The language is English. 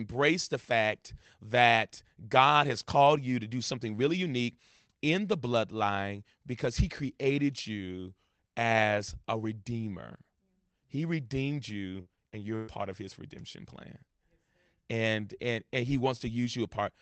embrace the fact that God has called you to do something really unique in the bloodline because he created you as a redeemer. He redeemed you and you're a part of his redemption plan and and and he wants to use you a part